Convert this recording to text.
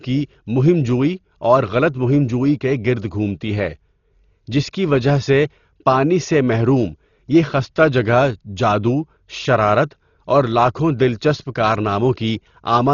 کی مہم جوئی اور غلط مہم جوئی کے گرد گھومتی ہے جس کی وجہ سے پانی سے محروم یہ خستہ جگہ جادو، شرارت اور لاکھوں دلچسپ کارناموں کی